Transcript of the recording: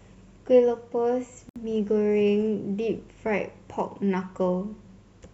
Kueh Lopes Mee Goreng deep fried Pork Knuckle